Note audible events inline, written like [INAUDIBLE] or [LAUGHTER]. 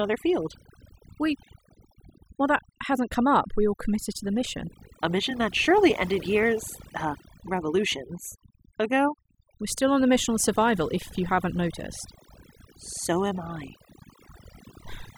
another field? We. Well, that hasn't come up. We all committed to the mission. A mission that surely ended years, uh, revolutions ago? We're still on the mission of survival, if you haven't noticed. So am I. [SIGHS]